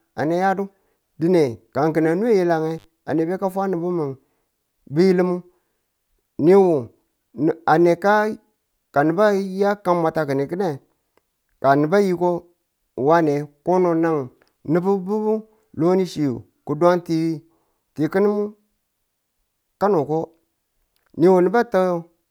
a ne yadu dine ka kin a nwe yilang ge a ne be ka fwa nubun min biyilimu niwu n- a ne ka ka nubu a ya kan mwatake ki̱n ne ka nubu yiko wane kono nge nubububu lonichi kudon ti ti ki̱nu ng kano ko niwu nubu a ta